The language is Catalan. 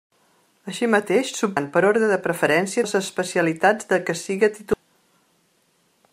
Així mateix, s'ompliran, per ordre de preferència, les especialitats de què siga titular.